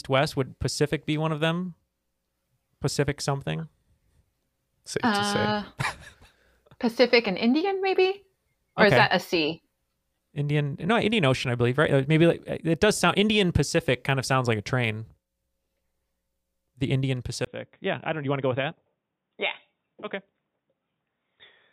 west, would Pacific be one of them? Pacific something? Safe to uh, say. Pacific and Indian, maybe? Or okay. is that a sea? Indian, no, Indian Ocean, I believe, right? Maybe like, it does sound Indian Pacific kind of sounds like a train the Indian Pacific. Yeah, mm-hmm. I don't. you want to go with that? Yeah. Okay.